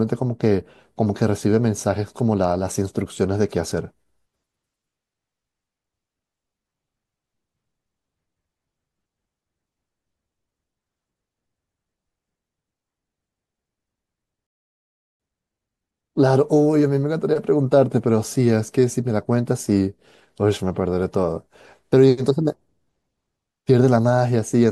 como que, como que recibe mensajes como la- las instrucciones de qué hacer. Claro, uy, a mí me encantaría preguntarte, pero sí, es que si me la cuentas, sí, uy, me perderé todo. Pero y entonces me pierde la magia, sí,